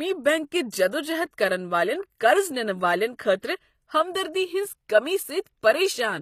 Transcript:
Bank کہ جدوجہد کرن والٮ۪ن قرض نِنہٕ والین خٲطرٕ ہمدردی ہنٛز کٔمی سۭتۍ پریشان۔